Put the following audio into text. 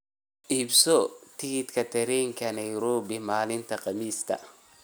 iibso tigidhka tareenka nairobi maalinta khamiista